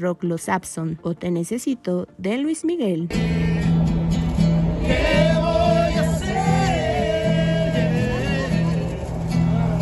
rock Los Abson o Te Necesito de Luis Miguel.